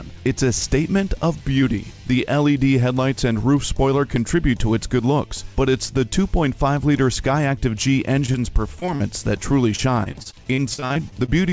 It's a statement of beauty. The LED headlights and roof spoiler contribute to its good looks, but it's the 2.5-liter Skyactiv G engine's performance that truly shines. Inside, the beauty